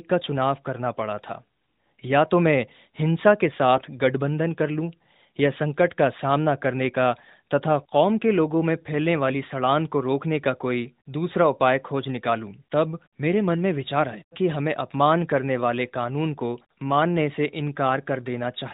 का चुनाव करना पड़ा था या तो मैं हिंसा के साथ गठबंधन कर लूं या संकट का सामना करने का तथा कौम के लोगों में फैलने वाली सड़ान को रोकने का कोई दूसरा उपाय खोज निकालूं। तब मेरे मन में विचार आया कि हमें अपमान करने वाले कानून को मानने से इनकार कर देना